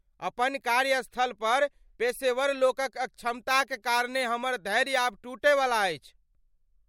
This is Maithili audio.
अपन कार्यस्थल पर पेशेवर लोकक अक्षमताक कारणेँ हमर धैर्य आब टूटयवला अछि।